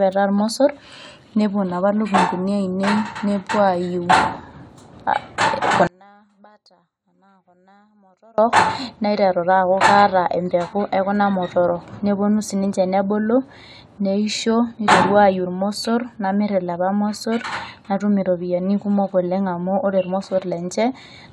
epetaa irmosor, nepuo napa lukunkuni ainei nepuo aiu kuna bata, anaa kuna motorok, niteru taa aku kaata empeku ekuna motorok. Neponu sininche nebulu, neisho, niteru aiu irmosor, namir ilapa mosor natum iropiyiani kumok oleng amu ore irmosor lenche,